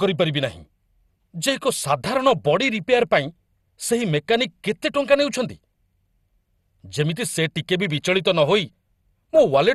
କରିପାରିବି ନାହିଁ ଯେ ଏକ ସାଧାରଣ ବଡ଼ି ରିପେୟାର୍ ପାଇଁ ସେହି ମେକାନିକ୍ କେତେ ଟଙ୍କା ନେଉଛନ୍ତି! ଯେମିତି ସେ ଟିକେ ବି ବିଚଳିତ ନହୋଇ ମୋ ୱାଲେଟ୍‌କୁ